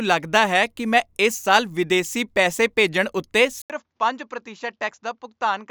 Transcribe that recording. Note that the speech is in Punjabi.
ਲੱਗਦਾ ਹੈ ਕੀ ਮੈਂ ਇਸ ਸਾਲ ਵਿਦੇਸੀ ਪੈਸੇ ਭੇਜਣ ਉੱਤੇ ਸਿਰਫ਼ ਪੰਜ ਪ੍ਰਤੀਸ਼ਤ ਟੈਕਸ ਦਾ ਭੁਗਤਾਨ